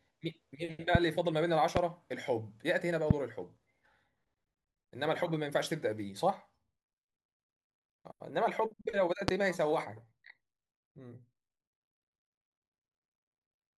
مي- مين بقى اللي يفضل ما بين العشرة الحب يأتي هنا بقى دور الحب إنما الحب ما ينفعش تبدأ بيه صح إنما الحب لو بدأت بيه هيسوحك مم.